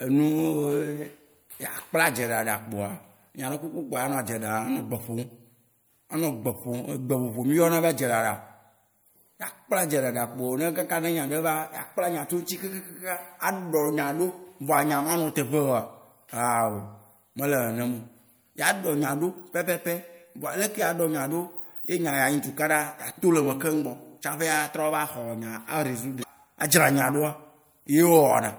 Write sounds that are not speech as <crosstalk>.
enu <hesitation> yea kpla adze ɖaɖa kpoa, enya ɖe kpekpe kpoa anɔ adze ɖa anɔ gbe ƒom oo. Anɔ gbe ƒom, egbe ƒoƒo mí yɔna be adze ɖaɖa. Akpla adze ɖaɖa kpo ne kaka ne enya ɖe va, akpla nya tso ŋutsi kaka kaka aɖɔ nya ɖo, vɔa enya ma nɔ e teƒe oa, awoo, me le nenema oo. Yea ɖɔ nya ɖo pɛpɛpɛ, vɔa leke yea ɖɔ nya ɖo ye nya ya nyi tukaɖa be ato le eme kemgbɔ, tsaƒe a trɔ va xɔ wò me a résoudre a dzra nya ɖoa, eye wó wɔna.